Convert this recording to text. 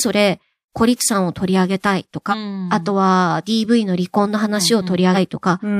ぞれ孤立産を取り上げたいとか、あとは DV の離婚の話を取り上いとか、